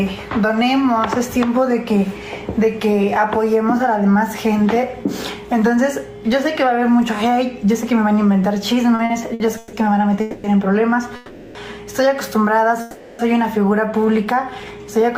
donemos, es tiempo de que, de que apoyemos a la demás gente. Entonces, yo sé que va a haber mucho hate, yo sé que me van a inventar chismes, yo sé que me van a meter en problemas. Estoy acostumbrada, soy una figura pública, estoy